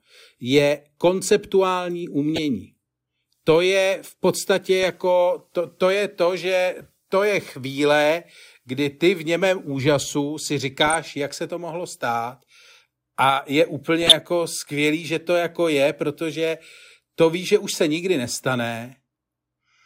je konceptuální umění to je v podstatě jako, to, to je to, že to je chvíle, kdy ty v němém úžasu si říkáš, jak se to mohlo stát a je úplně jako skvělý, že to jako je, protože to víš, že už se nikdy nestane